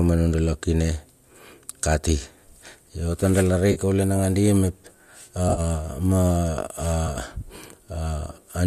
ma nundala kine kati. Yo tar dala rei kaule nangandi mep